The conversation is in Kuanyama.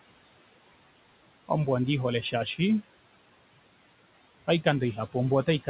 Ombwa ondiihole shaashi paikando ihapu ombwa ota ikala